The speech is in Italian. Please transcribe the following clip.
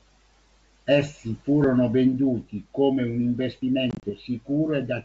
Essi furono venduti come un investimento sicuro ed